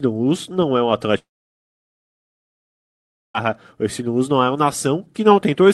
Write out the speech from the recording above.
não é um Atlético Barra, o Ercílio não é uma nação que não tem